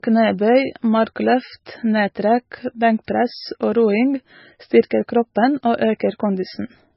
Knebøy, markløft, nedtrekk, benkpress og roing styrker kroppen og øker kondisen.